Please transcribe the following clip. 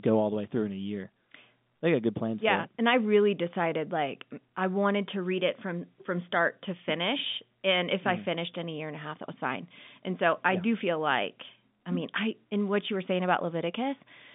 go all the way through in a year. They got good plans. Yeah, and I really decided like I wanted to read it from from start to finish, and if mm-hmm. I mm. finished in a year and a half, that was fine. And so I yeah. do feel like, I mm. mean, I in what you were saying about Leviticus,